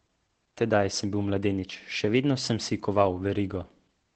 Tedaj sem bil mladenič, še vedno sem si koval verigo.